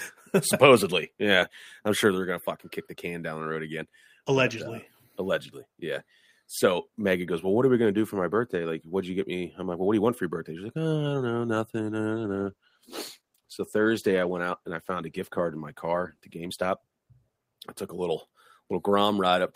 Supposedly, yeah. I'm sure they're gonna fucking kick the can down the road again. Allegedly. But, uh, allegedly, yeah. So Maggie goes, "Well, what are we gonna do for my birthday? Like, what'd you get me?" I'm like, "Well, what do you want for your birthday?" She's like, oh, "I don't know, nothing." I don't know. So Thursday, I went out and I found a gift card in my car to GameStop. I took a little little Grom ride up